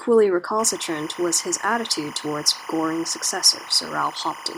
Equally recalcitrant was his attitude towards Goring's successor, Sir Ralph Hopton.